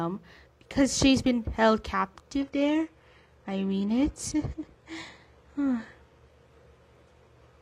because she's been held captive there. I mean it.